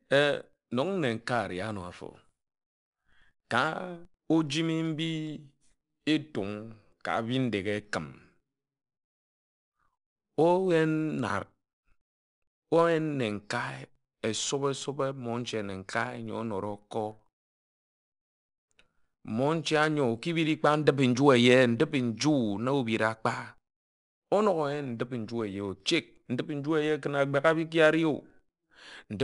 Nnon nne-nkae ari ano afo ka ojimi mbi Etung ka Bindeghe-Ekim oyen nne-nkae esob-esobe monche nne-nkae ńyo oroko. Monche ano aki biri kpa ndip-i-nju éye, ndip-i-nja na obira kpa onōk oyen ndip-i-nju ochek ndip-i-nju éye ken akpegha abik na ari o.